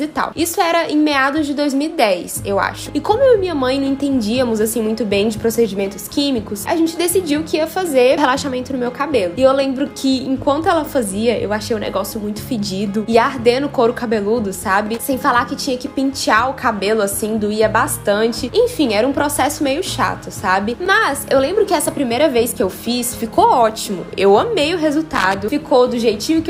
e tal. Isso era em meados de 2010, eu acho. E como eu e minha mãe não entendíamos assim muito bem de procedimentos químicos, a gente decidiu que ia fazer relaxamento no meu cabelo. E eu lembro que enquanto ela fazia, eu achei o negócio muito fedido e ardendo couro cabeludo, sabe? Sem falar que tinha tinha que pentear o cabelo assim, doía bastante. Enfim, era um processo meio chato, sabe? Mas eu lembro que essa primeira vez que eu fiz ficou ótimo. Eu amei o resultado, ficou do jeitinho que